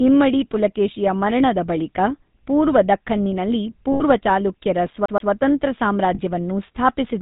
ಇಮ್ಮಡಿ ಪುಲಕೇಶಿಯ ಮರಣದ ಬಳಿಕ, ಪೂರ್ವ ದಖ್ಖನ್ನಿನಲ್ಲಿ ಪೂರ್ವ ಚಾಲುಕ್ಯರು ಸ್ವತಂತ್ರ ಸಾಮ್ರಾಜ್ಯವನ್ನು ಸ್ಥಾಪಿಸಿದರು.